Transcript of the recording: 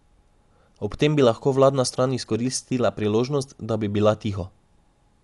Ob tem bi lahko vladna stran izkoristila priložnost, da bi bila tiho.